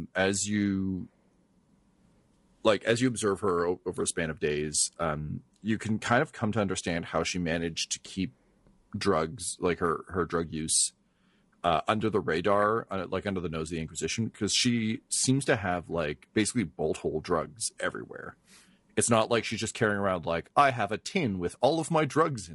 as you like as you observe her o- over a span of days, um, you can kind of come to understand how she managed to keep drugs, like her her drug use, uh, under the radar, uh, like under the nose of the Inquisition, because she seems to have like basically bolt hole drugs everywhere. It's not like she's just carrying around like I have a tin with all of my drugs in